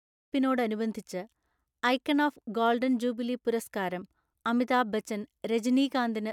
പതിപ്പിനോടനുബന്ധിച്ച് icon of golden‍ jubilee പുരസ്കാരം അമിതാഭ് ബച്ചന്‍ രജനീകാന്തിന്